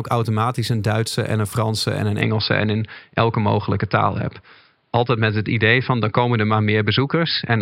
automatisch een Duitse en een Franse en een Engelse en in elke mogelijke taal heb. Altijd met het idee van dan komen er maar meer bezoekers. En